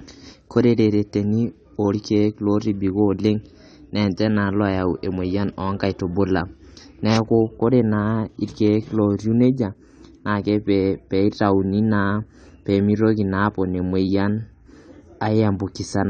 Kore te reteni orkeek lotibiko oleng' naa nje naa layau emoyian o nkaitubula. Neeku kore naa irkeek lotiu neija naake pee itauni naa pee mitoki naa apon emoyian aiambukiza